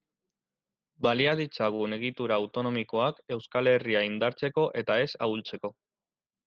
Balia ditzagun egitura autonomikoak Euskal Herria indartzeko eta ez ahultzeko.